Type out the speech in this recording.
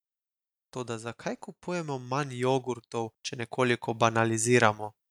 Toda, zakaj kupujemo manj jogurtov, če nekoliko banaliziramo?